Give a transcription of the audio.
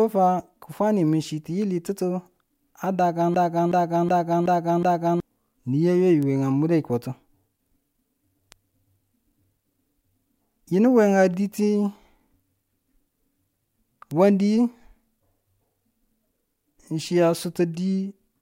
fa ki fwanimu chi ti wi̱litutu adakan ni ya yayu a mure ko ti yinu we a diti wandi n chi a sutu di